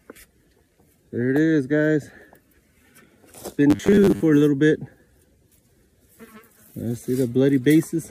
There it is, guys. It's been chewed for a little bit. Let's see the bloody bases.